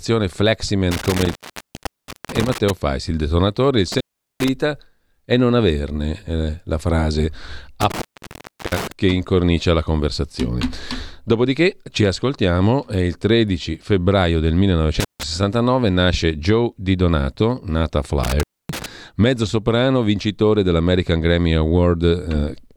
Fleximan Faisi, il detonatore, il vita e non averne, eh, la frase che incornicia la conversazione. Dopodiché ci ascoltiamo e il 13 febbraio del 1969 nasce Joe Di Donato, nata Flaherty, mezzo soprano vincitore dell'American Grammy Award eh,